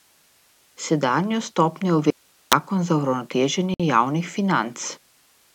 Sedanjo stopnjo je zakon za uravnoteženje javnih financ.